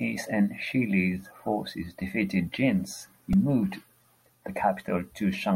his and Shi Le's forces defeated Jin's, he moved the capital to